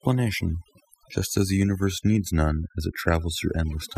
explanation, just as the universe needs none as it travels through endless